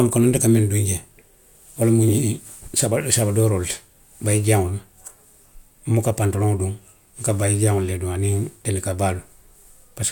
kono nte ka miŋ duŋ je. wo le mu ňiŋ saba, sabadooroolu ti, bayi jaŋolu. Nbuka pantaloŋo duŋ. nka bayi jaŋolu le duŋ aniŋ dendika baalu. Parisiko